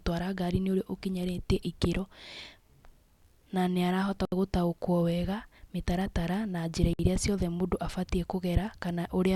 gũtwara ngari nĩ ũrĩa ũkinyarĩtie ikĩro. Na nĩ arahota gũtaũkwo wega, mĩtaratara na njĩra irĩa ciothe mũndũ abatiĩ kũgera kana ũrĩa